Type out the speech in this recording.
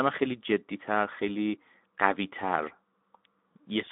من خیلی جدیتر خیلی قویتر یه سری